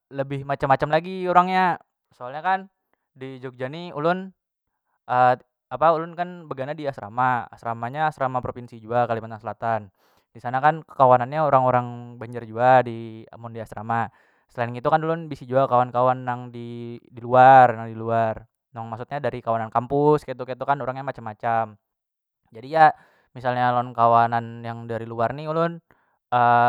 lebih macam- macam lagi urang nya soalnya kan di jogja ni ulun apa ulun kan begana di asrama- asrama nya asrama provinsi jua kalimantan selatan disana kan kekawanan nya orang- orang banjar jua di amun di asrama selain ngitu kan ulun bisi jua kawan- kawan nang di diluar nah diluar nang maksudnya dari kawanan kampus ketu- ketu kan orang nya macam- macam jadi ya misalnya lawan kawanan yang dari luar ni ulun.